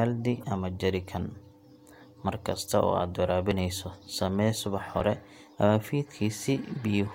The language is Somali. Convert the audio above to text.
baaldi ama jerrycan. Mar kasta oo aad waraabinayso, samee subax hore ama fiidkii si biyuhu